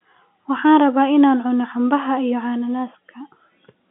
Waxaan rabaa inaan cuno canbaha iyo cananaaska